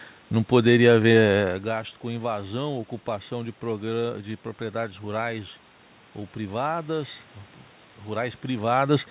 não poderia haver eh, gasto com invasão, ocupação de, de propriedades rurais ou privadas, rurais privadas,